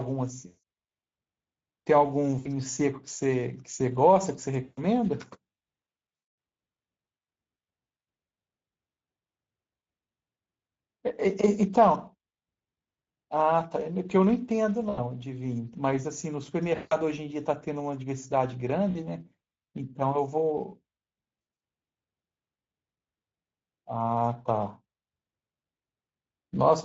algum assim? Tem algum vinho seco que você, que você gosta, que você recomenda? E- e- e- Então, Ah, tá. É que eu não entendo, não, de vinho. Mas, assim, no supermercado hoje em dia está tendo uma diversidade grande, né? Então eu vou. Ah, tá. Nossa,